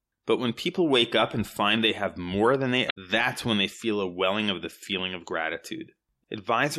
But when people wake up and find they have more than they that's when they feel a welling of the feeling of gratitude. Advisors'